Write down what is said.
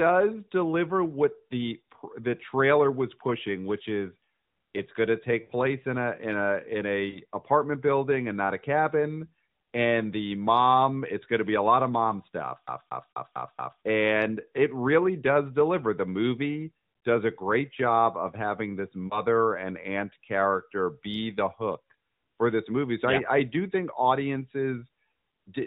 does deliver what the the trailer was pushing, which is it's going to take place in a in a in a apartment building and not a cabin and the mom it's going to be a lot of mom stuff and it really does deliver the movie does a great job of having this mother and aunt character be the hook for this movie so yeah. I, I do think audiences didn't